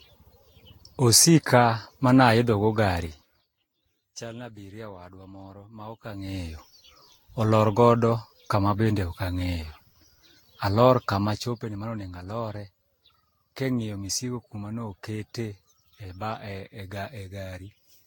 osika manaidhogo gari chal na abiria wadwa moro maok ang'eyo olorgodo kama bedne okang'eyo, alor kamachopeni manonego alore, king'iyo misigo kamanokete e gari